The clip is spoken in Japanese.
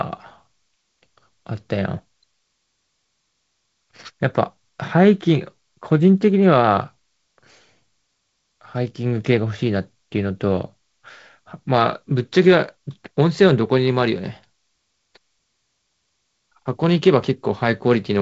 か、あったやん。やっぱ、ハイキング、個人的には、ハイキング系が欲しいなっていうのと、はまあ、ぶっちゃけは、温泉はどこにでもあるよね。箱根行けば結構ハイクオリティの